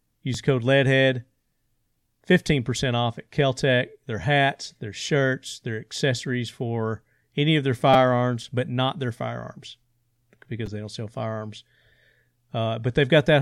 use code LEADHEAD 15% off at Keltec, their hats, their shirts, their accessories for any of their firearms, but not their firearms because they don't sell firearms. Uh, but they've got that